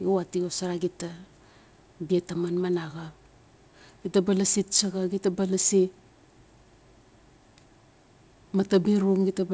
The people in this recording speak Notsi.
Iwa ti xosara gita bia ta manman axau, gita ba lasi